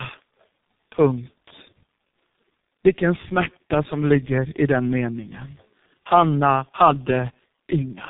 Punkt. Vilken smärta som ligger i den meningen. Hanna hade inga.